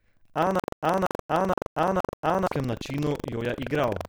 Ana tonovskem načinu jo je igral.